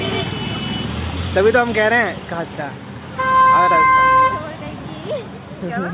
लिए तभी तो हम कह रहे हैं कहा था